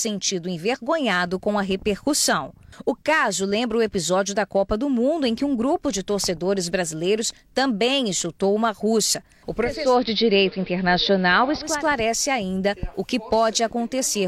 sentindo envergonhado com a repercussão. O caso lembra o episódio da Copa do Mundo em que um grupo de torcedores brasileiros também insultou uma russa. O professor de Direito Internacional esclarece ainda o que pode acontecer